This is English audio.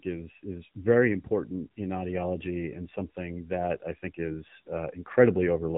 is is very important in audiology and something that I think is uh, incredibly overlooked